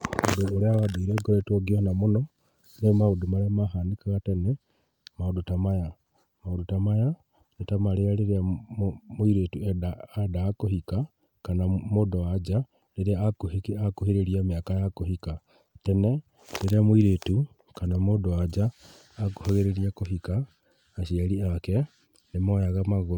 Ũndũ ũria wa ndũire ngoretwo ngĩona mũno, nĩ maũndũ marĩa mahanĩkaga tene, maũndũ ta maya. Maũndũ ta maya mũirĩtu kana mũndũ wanja akuhĩrĩria mĩaka ya kũhika. Tene rĩrĩa mũirĩtu kana mũndũ wanja akuhagĩrĩria kũhika, aciari ake nĩmoyaga magũrũ